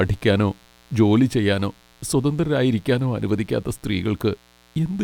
പഠിക്കാനോ ജോലി ചെയ്യാനോ സ്വതന്ത്രരായിരിക്കാനോ അനുവദിക്കാത്ത സ്ത്രീകൾക്ക് എന്ത്